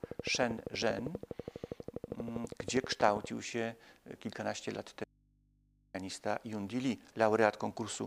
Shenzhen, mm, gdzie kształcił się kilkanaście lat temu pianista Jundili, laureat konkursu